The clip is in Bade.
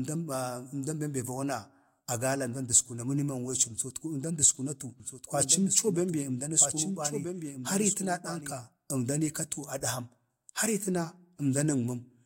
əmdan bem be va wana agala əmdan dəskuna mənə mam wej əmcotku əmdan dəskunatu kwaci əmco bem be əmdan əskunu bani har ii təna danka əmdan iikatu adham, har ii təna əmdan ənməm